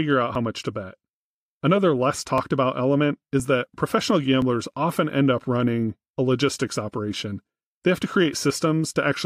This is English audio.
figure out how much to bet. Another less talked about element is that professional gamblers often end up running a logistics operation. They have to create systems to actually